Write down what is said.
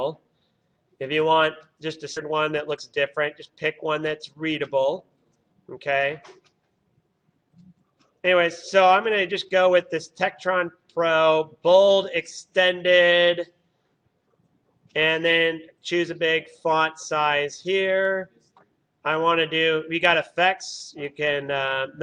If you want just a standard one that looks different, just pick one that's readable, okay? Anyways, so I'm going to just go with this Tekton Pro, bold, extended, and then choose a big font size here. I want to do, We got effects, you can, uh,